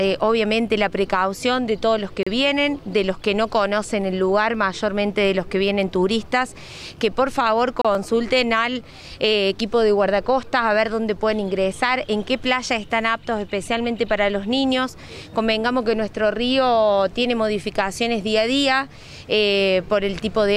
eh, obviamente, la precaución de todos los que vienen, de los que no conocen el lugar, mayormente de los que vienen turistas, que por favor consulten al equipo de guardacostas, a ver dónde pueden ingresar, en qué playa están aptos especialmente para los niños. Convengamos que nuestro río tiene modificaciones día a día eh, por el tipo de